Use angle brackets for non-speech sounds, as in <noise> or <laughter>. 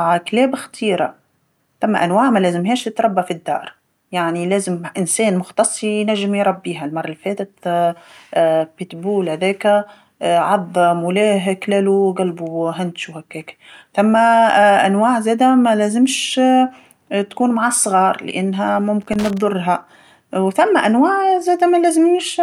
كلاب ختيره، ثما أنواع مالازمهاش تتربى في الدار، يعني لازم انسان مختص ينجم يربيها، المره اللي فاتت <hesitation> بيتبول هذاكا <hesitation> عض مولاه كلالو قلبو وهنتشو هكاك، ثما <hesitation> أنواع زاده مالازمش تكون مع الصغار لأنها ممكن تضرها، وثما أنواع زاده مالازملوش